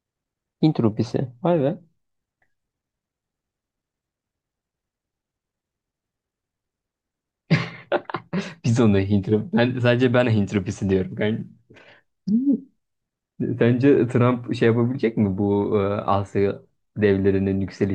Hint rupisi. Vay be. Biz onu Hint rup- ben sadece ben Hint rupisi diyorum. kanka. Sence Trump şey yapabilecek mi bu e, Asya devlerinin